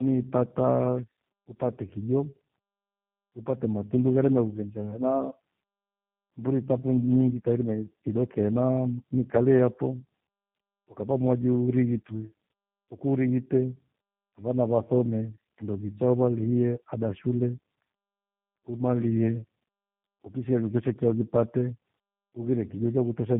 nipataa, upate kijo, upate matundu, gherema ikughenja hena mburi tapho nyingi tarina idokea hena miikalie yapho. Ukava mwajuuri ighitwe ukurighite, vana vathome, kindo kicha ivalihie ada shule umalie. Ukishigha chocho she kia ukipate ughire kijo cha kutosha